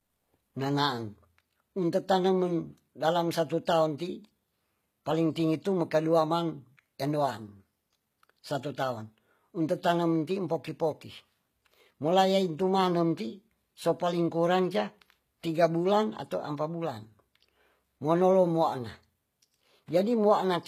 Nenahang ngketanam dalam satu tahunti paling tinggi itu makaduamang endoan satu tahun ntetanamti poki-poki mulaitu mangti sopoling kurangca tiga bulan atau empat bulan monolong mohanga jadi buhanati